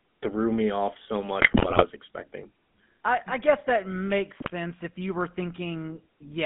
threw me off so much from what I was expecting. I, I, guess that makes sense if you were thinking, yes,